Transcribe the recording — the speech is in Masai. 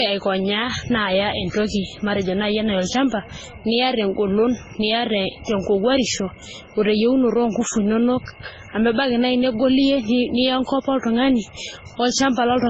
aikonyaa naa aaya entoki matejo naa enaa olchamba niya tengolon niya tenkowuarisho o teyieunoto oonkufu inonok amu ebaiki naai nigol iyie niya enkop oltung'ani olchamba loltung'ani